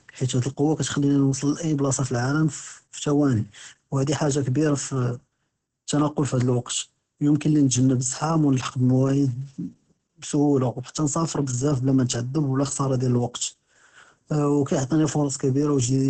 חית האד אלקוה כתכּליני נוּסל לאיי בלאסה פי אלעאלם פי ת'ואני, האדא חאג׳ה כְּבירה פי אתתנקל פהאד אלווקט, ימקין נתהנב אלזחאם ונטלאח אלמוואעד בקלוה וחתא נסאפר בזאף בלא מאנתעדב ולא כחסארת דיאל אלווקט, וכיעטיני פוראס כְּבירה וחדידה